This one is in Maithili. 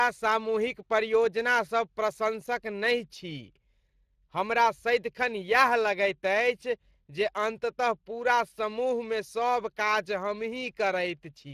सामूहिक परियोजनासभ प्रशंसक नहि छी , हमरा सदिखन यैह लगैत अछि जे अन्ततः पूरा समूहमे सभ काज हमहि करैत छी।